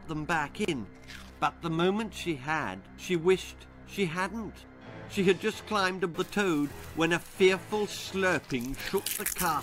them back in. But the moment she had, she wished she hadn't. She had just climbed aboard the toad when a fearful slurping shook the castle